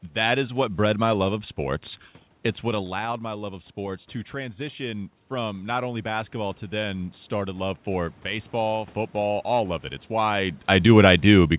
That is what bred my love of sports. It's what allowed my love of sports to transition from not only basketball to then started love for baseball, football, all of it. It's why I do what I do